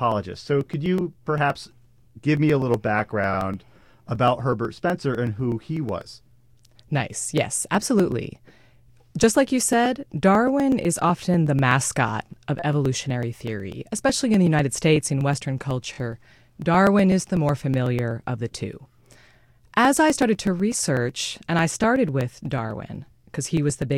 psychologist. So, could you perhaps give me a little background about Herbert Spencer and who he was? Nice. Yes, absolutely. Just like you said, Darwin is often the mascot of evolutionary theory, especially in the United States in Western culture. Darwin is the more familiar of the two. As I started to research, and I started with Darwin because he was the big